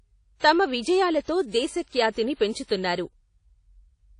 తమ విజయాలతో దేశఖ్యాతిని పెంచుతున్నారు.